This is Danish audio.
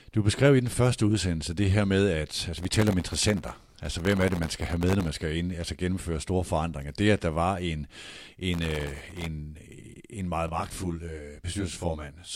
Du beskrev i den første udsendelse det her med, at altså, vi taler om interessenter. Altså hvem er det, man skal have med, når man skal ind, altså, gennemføre store forandringer. Det, at der var en, en, øh, en, en meget magtfuld øh, bestyrelsesformand,